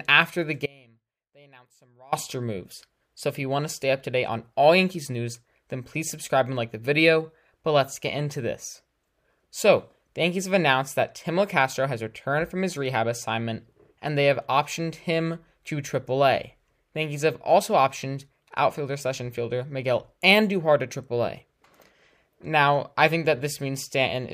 after the game, roster moves. So if you want to stay up to date on all Yankees news, then please subscribe and like the video. But let's get into this. So, the Yankees have announced that Tim LaCastro has returned from his rehab assignment and they have optioned him to AAA. The Yankees have also optioned outfielder slash infielder Miguel and Duhar to AAA. Now, I think that this means Stanton